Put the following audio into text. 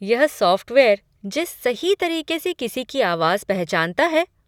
यह सॉफ़्टवेयर जिस सही तरीके से किसी की आवाज पहचानता है